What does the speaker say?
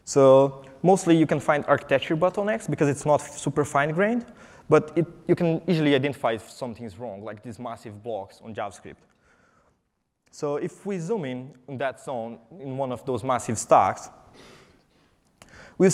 So mostly you can find architecture bottlenecks because it's not super fine-grained, but it, you can easily identify if something's wrong, like these massive blocks on JavaScript. So if we zoom in on that zone in one of those massive stacks, we'll